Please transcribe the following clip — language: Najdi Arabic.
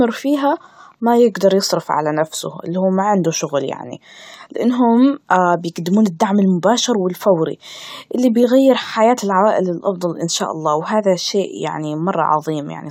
فيها ما يقدر يصرف على نفسه, وما عنده شغل يعني, لأنهم بيقدمون الدعم المباشر والفوري, اللي بيغير حياة العوائل للأفضل إن شاء الله, وهذا شيء يعني مرة عظيم يعني